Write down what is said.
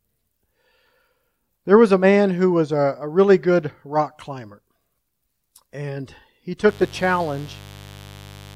There was a man who was a, a really good rock climber, and he took the challenge